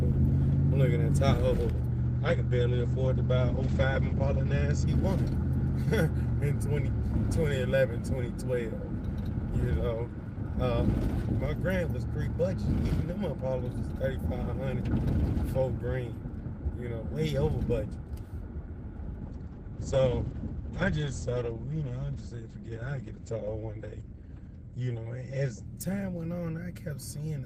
I'm looking at Tahoe. I could barely afford to buy 05 Impala now one in 20, 2011, 2012. You know, uh, my grand was three budget. Even them Impalas was 3500 four grand. You know, way over budget. So I just settled, you know, I just said, forget, I get a Tahoe one day. You know, as time went on, I kept seeing the